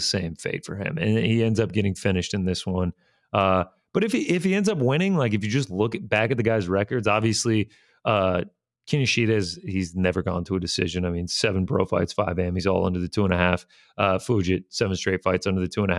same fate for him, and he ends up getting finished in this one. Uh, but if he if he ends up winning, like if you just look at, back at the guy's records, obviously uh, Kinoshita is he's never gone to a decision. I mean, seven pro fights, five am. He's all under the two and a half. Uh, Fugitt seven straight fights under the two and a